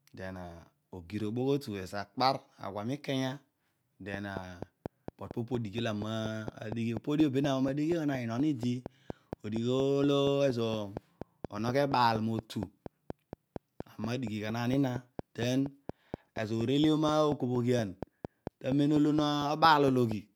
den ogir obugh otu eza akpar, aghua mi kanga den, kedio opo odighi olo ami na dighi, opo dio be bho ami ma dighigha na, inom idi odighi olo ezo onogho labaal noter, ama dighi gha gha ni na den ezo ovelion na vokoobhoghian ta men olo bho no baal ologhi